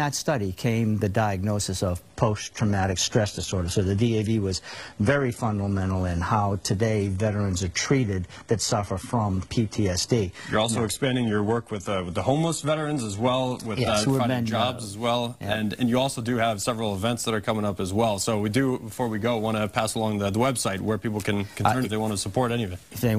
that study came the diagnosis of post-traumatic stress disorder. So the DAV was very fundamental in how today veterans are treated that suffer from PTSD. You're also now, expanding your work with, uh, with the homeless veterans as well, with yes, uh, finding been, uh, jobs uh, as well, and, and you also do have several events that are coming up as well. So we do, before we go, want to pass along the, the website where people can, can turn if they want to support any of it. If they